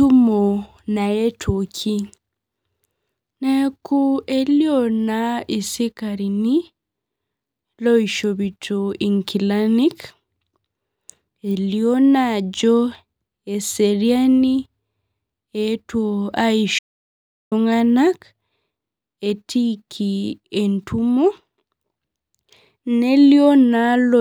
entumo naetuoki neaku elio na sikarini oishopito nkilani elio ajo eseriani aisho ltunganak etiiki entumo nelio na